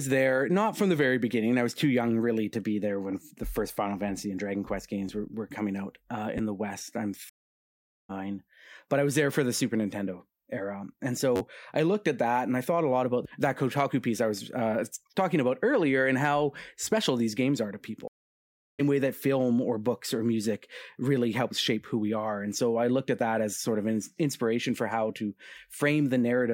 there not from the very beginning. I was too young really to be there when the first Final Fantasy and Dragon Quest games were, were coming out uh, in the West. I'm 39, but I was there for the Super Nintendo era. And so I looked at that and I thought a lot about that Kotaku piece I was uh, talking about earlier and how special these games are to people same way that film or books or music really helps shape who we are. And so I looked at that as sort of an inspiration for how to frame the narratives